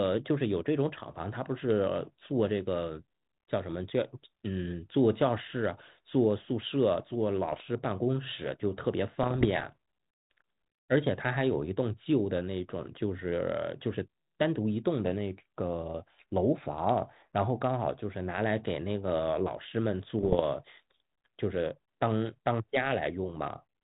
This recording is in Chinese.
个就是有这种厂房，他不是做这个叫什么教，嗯，做教室啊、做宿舍、做老师办公室就特别方便。而且它还有一栋旧的那种，就是就是单独一栋的那个楼房，然后刚好就是拿来给那个老师们做，就是当当家来用嘛。